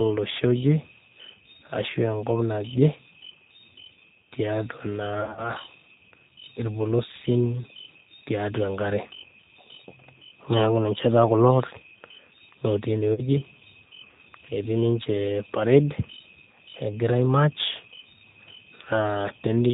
olosho oje ashu eenkop naje tiatua naa irpolosien tiatua enkare neeku ninche taa kulo lotii eneweji etioi ninche pared egira aimach naa tinijo